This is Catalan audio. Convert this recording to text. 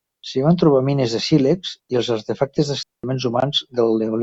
S'hi van trobar mines de sílex i artefactes d'assentaments humans del